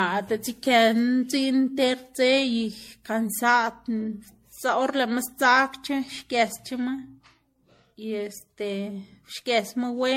naꞌ diꞌtse ikená dziꞌn nter dze y kansadná, or lëꞌma sdzagc̲h̲e, xgësc̲h̲ema y este xgësma wen